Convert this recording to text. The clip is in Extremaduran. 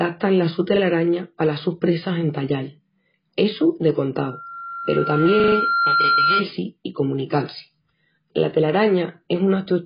gastan la su tararaña palas sus presas entallal, essu de contau, peru tamién pa protegel-si i comunical-si. La tararaña es una estrutura